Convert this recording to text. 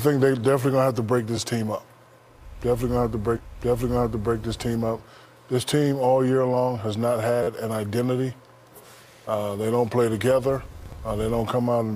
think they are definitely gonna have to break this team up. Definitely gonna have to break this team up. This team all year long has not had an identity. Uh, they don't play together. Uh, they don't come out and